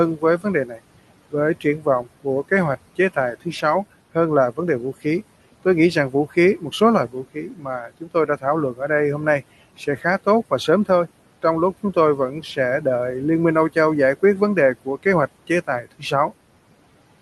hơn với vấn đề này, với triển vọng của kế hoạch chế tài thứ sáu hơn là vấn đề vũ khí. Tôi nghĩ rằng vũ khí, một số loại vũ khí mà chúng tôi đã thảo luận ở đây hôm nay sẽ khá tốt và sớm thôi. Trong lúc chúng tôi vẫn sẽ đợi Liên minh Âu Châu giải quyết vấn đề của kế hoạch chế tài thứ sáu.